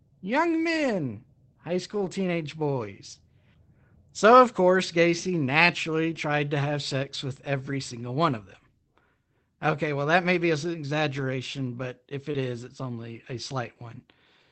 Young men, high school teenage boys. So, of course, Gacy naturally tried to have sex with every single one of them. Okay, well, that may be an exaggeration, but if it is, it's only a slight one.